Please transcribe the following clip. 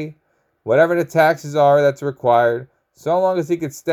whatever the taxes are that's required, so long as he could stay